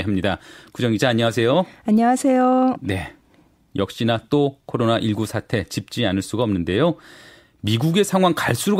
합니다. 구정 기자 안녕하세요. 안녕하세요. 네. 역시나 또 코로나19 사태 짚지 않을 수가 없는데요. 미국의 상황 갈수록